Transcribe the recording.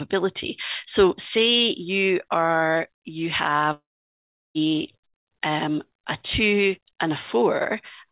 probability so say you are you have maybe um, a two and a four